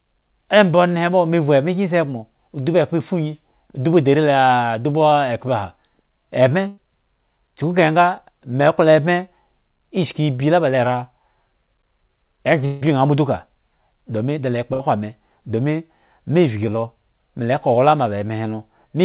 Omba onee he mbo vu ebme kyen hegbmo udubu ekpefunyi odubu dari laa ekhpeha ebme chuku kahe nga me klo eme ishi ibiyi ba la ra gre ibyi aa mbo duka domin de le kpowo me domin me vgi lo me le ka owlama ba ebme he lo me